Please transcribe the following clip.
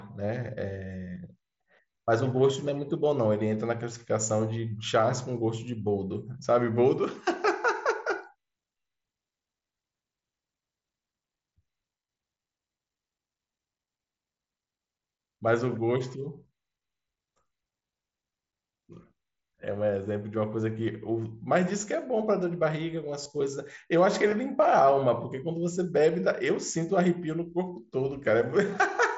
né? é. mas o gosto não é muito bom, não. Ele entra na classificação de chás com gosto de boldo, sabe, boldo? Mas o gosto. É um exemplo de uma coisa que. o- Mas diz que é bom para dor de barriga, algumas coisas. Eu acho que ele limpa a alma, porque quando você bebe, dá- eu sinto um arrepio no corpo todo, cara. É mu-